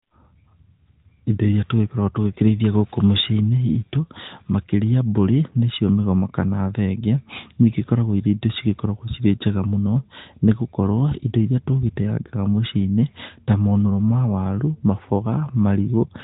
Indo iria tũgĩkoragwo tũgĩkĩrĩithia gũkũ mĩciĩ-inĩ itũ, makĩria mbũri, nĩcio mĩgoma kana thenge, nĩ igĩkoragwo irĩ indo cigĩkoragwo cirĩ njega mũno, nĩ gũkorwo indo iria tũgĩteyangaga mũciĩ-inĩ ta monũro ma waru, maboga, marigũ